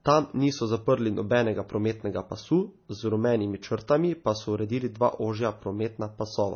Tam niso zaprli nobenega prometnega pasu, z rumenimi črtami pa so uredili dva ožja prometna pasova.